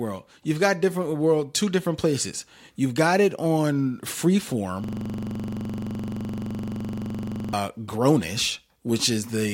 world. You've got different world, two different places. You've got it on Freeform, uh Grownish, which is the